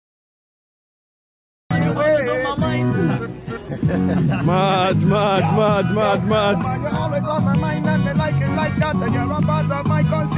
You Woman, you always on my mind. mad, mad, mad, mad, mad. Woman, you're always on my mind and they like it like that. And you're a part of my conscience.